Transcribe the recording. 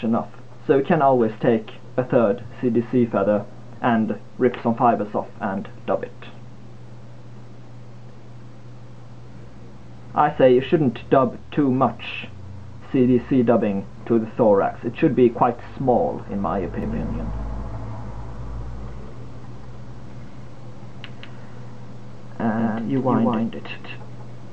enough, so you can always take a third CDC feather and rip some fibers off and dub it. I say you shouldn't dub too much CDC dubbing to the thorax. It should be quite small, in my opinion. And you wind it